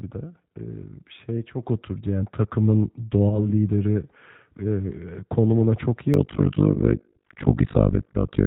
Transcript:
bir de ee, şey çok oturdu yani takımın doğal lideri e, konumuna çok iyi oturdu ve çok isabetli atıyor